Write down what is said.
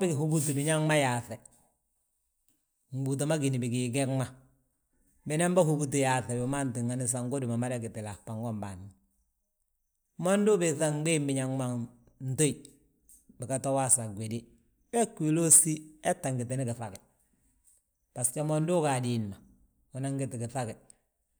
bihúbuti biñaŋ ma yaaŧe, mbúuta ma gíni bigii gee ge ma. Binan ba húbuti yaaŧe wi man tíngani san gudi ma mada gitile a fbango bâan ma; Mo ndu ubiiŧa, gbii biñaŋ ma ntéyi, biga to waasa a gwéde, wee ggi wiloosi. Hetan gaade giŧage, bbasgo ndu uga adiin ma, unan giti giŧage,